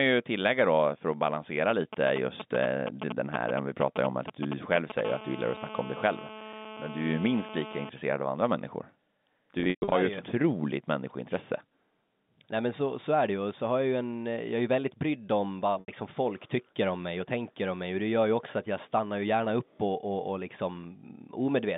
ju tillägga då för att balansera lite just eh, den här, vi pratade om att du själv säger att du gillar att snacka om dig själv. Men du är ju minst lika intresserad av andra människor. Du är ju, har ju ett otroligt människointresse. Nej men så, så är det ju, så har jag ju en, eh, jag är ju väldigt brydd om vad, liksom folk tycker om mig och tänker om mig och det gör ju också att jag stannar ju gärna upp och, och, och liksom omedvetet